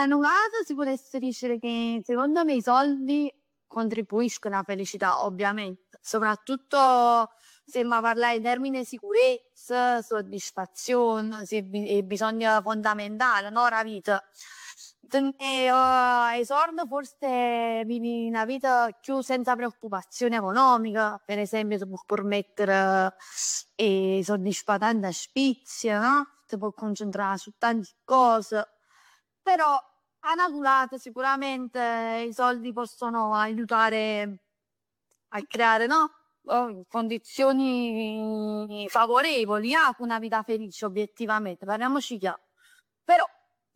nu lat s' putess dicere che secondo me i soldi, contribuiscono alla felicità ovviament, soprattutto se amma parlà in termini 'e sicurezz, soddisfazion, 'e bisogn fondamental dà vit. Tenè 'e sord fors viv 'na vita chiù senza preoccupazioni economiche, per esempio t' può permettere 'e soddisfà tanta sfizi no? T' può concentrà su tanti cos, però 'a n'atu lat sicuramente i soldi possono aiutare a creare no? Condizioni favorevoli ja p' 'na vita felice obiettivamente, parliamoci chiaro, però